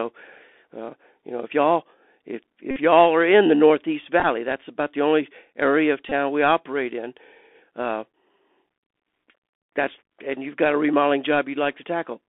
uh, you know, if y'all if if y'all are in the Northeast Valley, that's about the only area of town we operate in. Uh, that's and you've got a remodeling job you'd like to tackle.